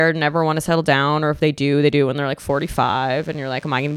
never want to settle down, or if they do, they do when they're like 45, and you're like, am I going to be